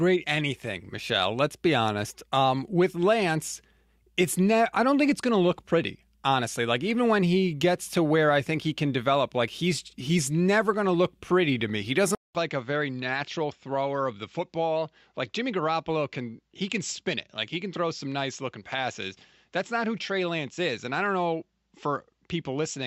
great anything, Michelle. Let's be honest. Um, with Lance, it's ne- I don't think it's going to look pretty honestly. Like even when he gets to where I think he can develop, like he's he's never going to look pretty to me. He doesn't look like a very natural thrower of the football. Like Jimmy Garoppolo can he can spin it. Like he can throw some nice looking passes. That's not who Trey Lance is. And I don't know for people listening,